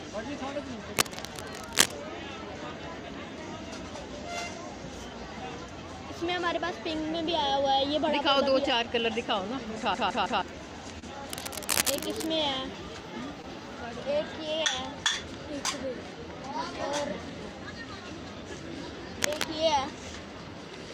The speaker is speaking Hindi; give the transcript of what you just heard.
इसमें हमारे पास पिंक में भी आया हुआ है ये बड़ा दिखाओ दो चार कलर दिखाओ ना उठा एक इसमें है एक ये है एक ये है